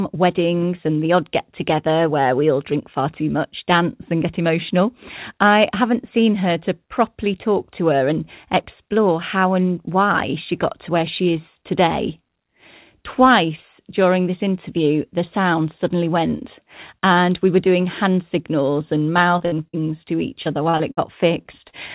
weddings and the odd get together where we all drink far too much, dance and get emotional, I haven't seen her to properly talk to her and explore how and why she got to where she is today. Twice during this interview, the sound suddenly went, and we were doing hand signals and mouthing things to each other while it got fixed.